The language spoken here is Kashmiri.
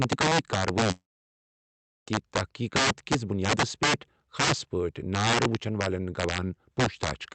انتقٲمی کاروٲیی تحقیقات کِس بُنیادَس پٮ۪ٹھ، خاص پٲٹھۍ نار وٕچھن والٮ۪ن گواہَن پوٗچھ تاچھ